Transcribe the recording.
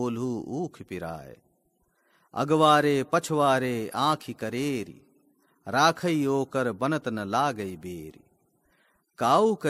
कोल्हू ऊख पिराए अगवारे पछवारे आँखी करेरी राखई ओकर बनत न लागई बेरी काऊ